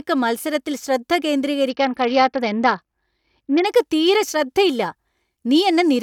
മത്സരത്തിൽ ശ്രദ്ധ കേന്ദ്രീകരിക്കാൻ കഴിയാത്തതെന്താ? നിനക്ക് തീരെ ശ്രദ്ധ ഇല്ല. നീ എന്നെ